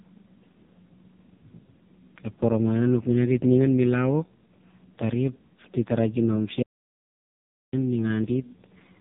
dit ning an milau ok- tari me't ningan dit